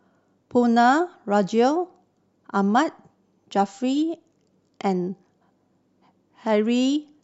Ponnu Rajah Ahmad Jaafar and Henry